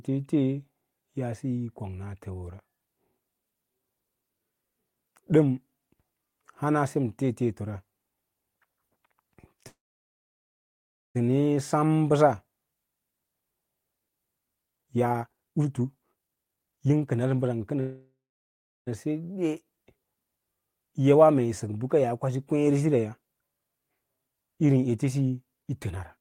ete yi yaasiyi yi kong naa təə wora, ɗəm haba sem tetetora təne sam bəsa yas usu yīm kənasə bəsan kəna sede yi yawa yi sək bə kiyaa kwasi kwěěresī rawa irín ete siyi yi təə nara